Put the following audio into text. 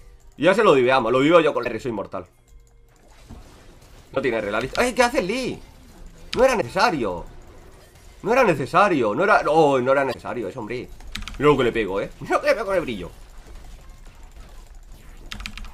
Ya se lo diveamos. Lo vivo yo con R, soy mortal. tiene R la lista. ¡Ay, ¡Eh, qué hace Lee! No era necesario No era necesario No era... Oh, no era necesario eso, hombre Mira lo que le pego, eh Mira lo que le pego con el brillo